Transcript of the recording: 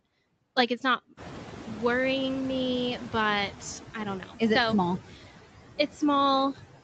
like it's not worrying me, but I don't know. Is so, it small? It's small,